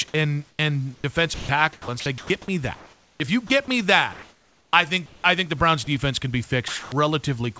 and and defensive tackle and say, get me that. If you get me that, I think I think the Browns defense can be fixed relatively